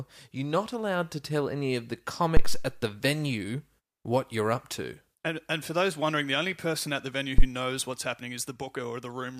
You're not allowed to tell any of the comics at the venue what you're up to. And, and for those wondering, the only person at the venue who knows what's happening is the booker or the room